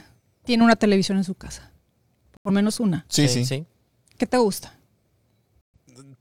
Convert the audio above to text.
tiene una televisión en su casa. Por menos una. Sí, sí. sí. ¿Qué te gusta?